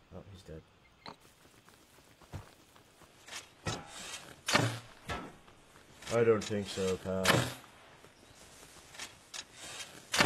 Oh, he's dead. I don't think so, pal.